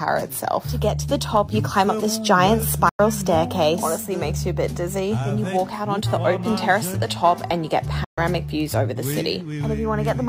Tower itself. To get to the top, you climb up this giant spiral staircase. Honestly makes you a bit dizzy. Then you walk out onto the open terrace at the top and you get panoramic views over the city. And if you want to get the